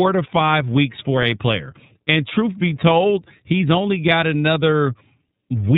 to five weeks for a player. And truth be told, he's only got another week